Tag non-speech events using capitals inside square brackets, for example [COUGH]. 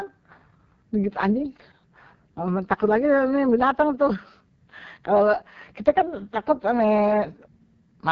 Gigit anjing. Takut lagi [HESITATION] anjing binatang tu. Kite kan takut anjing